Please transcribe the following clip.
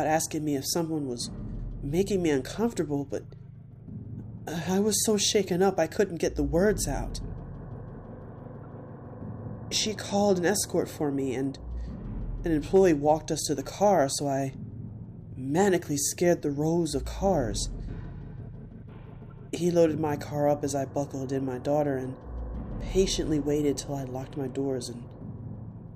asking me if someone was making me uncomfortable, but I was so shaken up I couldn't get the words out. She called an escort for me, and an employee walked us to the car, so I manically scared the rows of cars. He loaded my car up as I buckled in my daughter and patiently waited till I locked my doors and